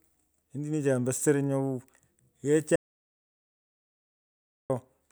lenchinecha ombo soro nyo bwow. keghechanyi